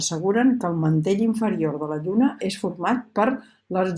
asseguren que el mantell inferior de la Lluna és format per